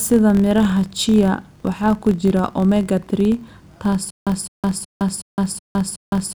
sida miraha chia waxaa ku jira Omega 3, taas maskaxda.